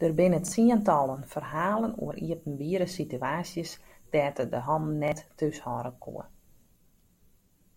Der binne tsientallen ferhalen oer iepenbiere situaasjes dêr't er de hannen net thúshâlde koe.